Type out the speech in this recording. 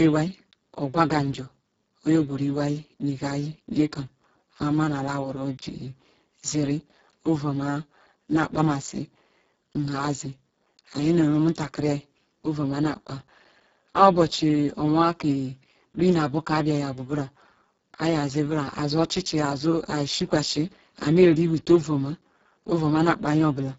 iwai oghoaga ju ojerile iwai gowma lwai nyegeyi amala ru jiri ziri ovu oma nakpa masi nha zi yanu Rumutelari ovu oma Nakpa obachi ke rinabor biahia zogu mbura Ayi ye ze mbia aza ochichi ashikuasi anaeri keise ovuoma ovuoma na kpa nye obala